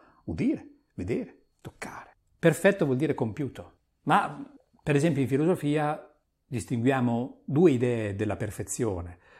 udire, vedere, toccare. Perfetto vuol dire compiuto, ma per esempio in filosofia distinguiamo due idee della perfezione,